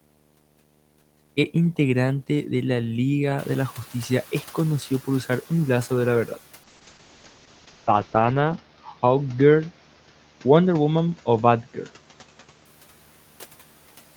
¿Qué integrante de la Liga de la Justicia es conocido por usar un lazo de la verdad? ¿Satana, Hawkgirl, Wonder Woman o Batgirl?